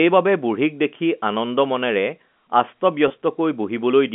সেইবাবে বুঢ়ীক দেখি আনন্দ মনেৰে আস্তব্যস্তকৈ বহিবলৈ